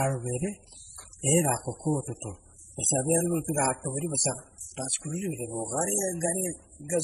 atupavoepao era kokotutu vosia vearovira rutu rera tovorivere ra tarai pierivere osia